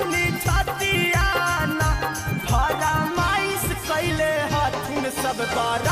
सब